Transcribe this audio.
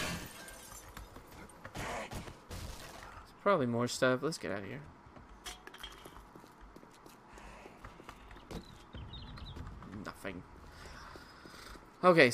probably more stuff. Let's get out of here. Nothing. Okay,